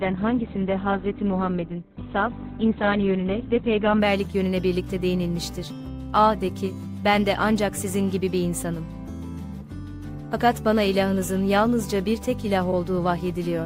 hangisinde Hazreti Muhammed'in, sav, insani yönüne ve peygamberlik yönüne birlikte değinilmiştir? A. De ki, ben de ancak sizin gibi bir insanım. Fakat bana ilahınızın yalnızca bir tek ilah olduğu vahyediliyor.